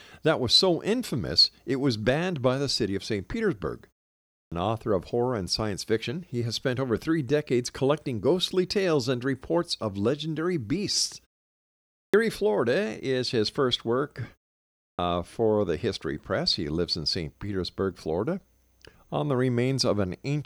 that was so infamous it was banned by the city of St. Petersburg. An author of horror and science fiction, he has spent over three decades collecting ghostly tales and reports of legendary beasts. Eerie, Florida is his first work uh, for the History Press. He lives in St. Petersburg, Florida, on the remains of an